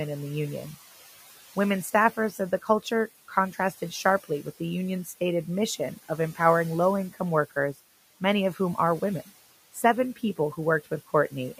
in the union. Women staffers said the culture contrasted sharply with the union's stated mission of empowering low income workers, many of whom are women. Seven people who worked with Courtney,